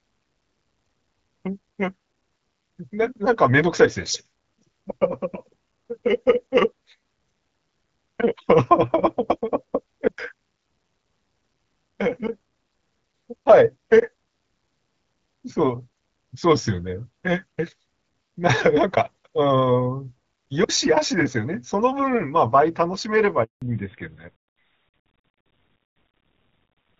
な、なんかめんどくさいですね。はい。そう。そうですよね。え、な、なんか、うーん。よしあしですよね。その分、まあ、倍楽しめればんですけどね。